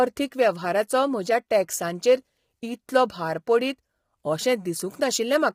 अर्थीक वेव्हाराचो म्हज्या टॅक्सांचेर इतलो भार पडीत अशें दिसूंक नाशिल्लें म्हाका.